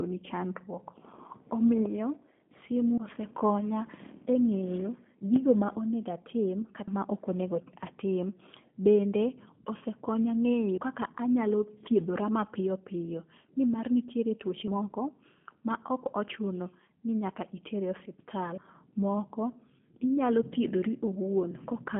chandruok, omiyo simu osekonya e ng'eyo gigo ma onego atim kata maok onego atim. Bende osekonya ng'eyo kaka anyalo thiedhora mapiyo piyo nimar nitiere tuoche moko maok ochuno ni nyaka iter e osiptal. Moko inyalo thiedhori owuon kokalo